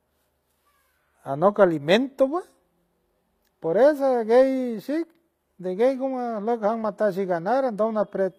anoc co alimento pue por eso guey shick de guey gumuasloc an matan shinganaron, do na pret